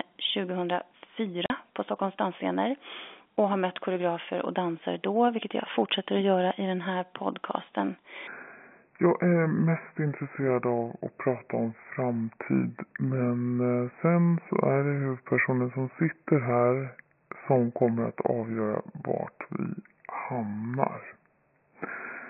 2004 eh, på Stockholms dansscener och har mött koreografer och dansare då, vilket jag fortsätter att göra i den här podcasten. Jag är mest intresserad av att prata om framtid, men eh, sen så är det huvudpersonen som sitter här som kommer att avgöra vart vi hamnar.